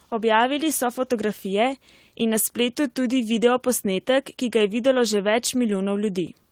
Objavili so fotografije in na spletu tudi videoposnetek, ki ga je videlo že več milijonov ljudi.